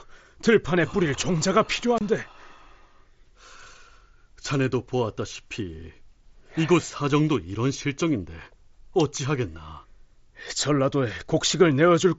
들판에 뿌릴 종자가 필요한데 자네도 보았다시피 이곳 사정도 이런 실정인데 어찌하겠나 전라도에 곡식을 내어줄